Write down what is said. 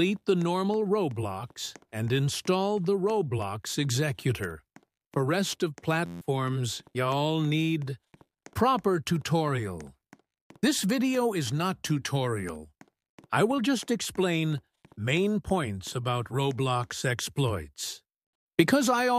delete the normal Roblox and install the Roblox Executor. For rest of platforms, y'all need proper tutorial. This video is not tutorial. I will just explain main points about Roblox exploits. Because I